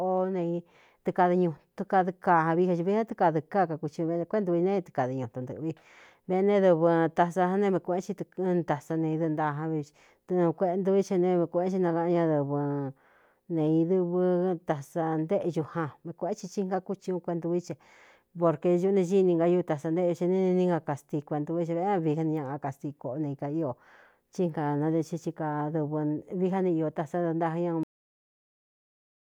nei tɨ kada ñutukadɨ ka vi a xūvi a tɨkadɨɨ kkáa kakuchi un veꞌne kuéꞌ ntūvi nēeé tɨkadɨ ñu tu ntɨ̄ꞌ̄vi veꞌné dɨvɨ tasaaneé me kuēꞌéen tɨ ɨɨn tasane idɨ nta v tɨɨn kueꞌentuví ce nee éme kuēꞌen ɨ nakaꞌan ñadɨvɨ neīdɨvɨ tasa ntéꞌñ jan me kuēꞌén tsin i nka kúchi un kuentuví che porqē ñuꞌ ne gíni ngai tasa ntéꞌñu xe nininí nga kastii kueꞌntūví e vēꞌé na vian ñaꞌa kastii koꞌo nei kaío cí nganade xɨ i kadɨvɨ vi já ne io tasá ndɨɨ ntajan ña u